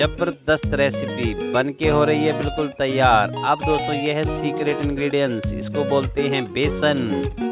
ज़बरदस्त रेसिपी बन के हो रही है बिल्कुल तैयार अब दोस्तों यह है सीक्रेट इंग्रेडिएंट्स इसको बोलते हैं बेसन